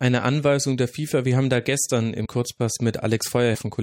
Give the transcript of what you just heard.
eine Anweisung der FIFA. Wir haben da gestern im Kurzpass mit Alex Feuerherd von